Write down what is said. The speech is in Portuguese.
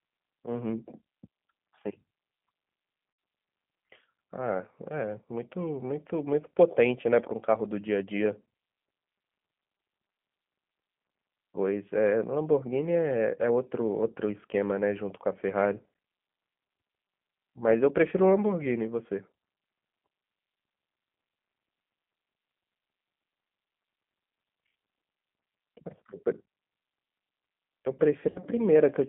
uhum, sim. Ah, é muito, muito, muito potente, né, para um carro do dia a dia. Pois é, Lamborghini é, é outro, outro esquema, né, junto com a Ferrari. Mas eu prefiro o Lamborghini, e você? Assim, Eu pre- eu prefiro primeira que eu